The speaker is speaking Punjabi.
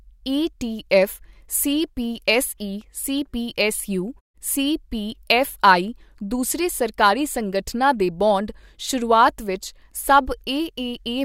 ਈਟੀਐੱਫ, ਸੀਪੀਐੱਸਈ ਸੀਪੀਐੱਸਯੂ ਸੀਪੀਐੱਫਆਈ ਦੂਸਰੇ ਸਰਕਾਰੀ ਸੰਗਠਨਾਂ ਦੇ ਬੌਂਡ ਸ਼ੁਰੂਆਤ ਵਿੱਚ ਸਭ ਏਏਏ